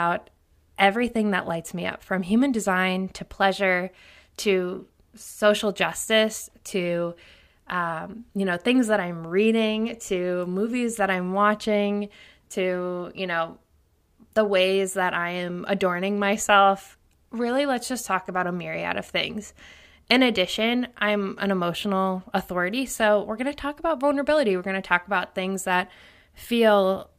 about everything that lights me up from human design to pleasure to social justice to um, you know things that i'm reading to movies that i'm watching to you know the ways that i am adorning myself really let's just talk about a myriad of things in addition, I'm an emotional authority, so we're going to talk about vulnerability. We're going to talk about things that feel,